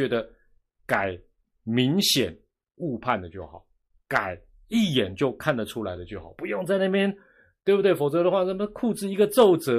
得改明显误判的就好，改一眼就看得出来的就好，不用在那边，对不对？否则的话，那么裤子一个皱褶